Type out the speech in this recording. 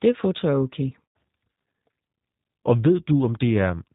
det foto er okay. Og ved du, om det er